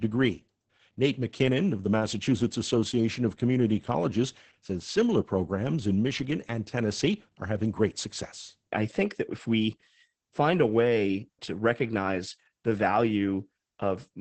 degree. Nate McKinnon of the Massachusetts Association of Community Colleges says similar programs in Michigan and Tennessee are having great success. I think that if we find a way to recognize the value of